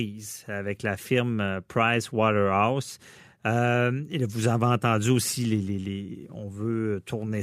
avec la firme euh, Price Waterhouse. Euh, vous avez entendu aussi, les, on veut tourner